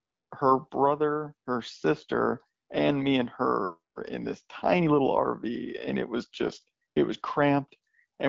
her brother, her sister, and me and her in this tiny little RV. And it was just, it was cramped. And